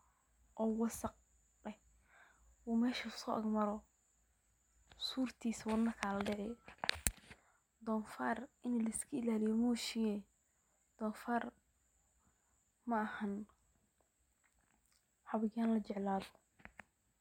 wasaq ah, in laiska ilaaliyo maahane maaha xayawan lajeclaado.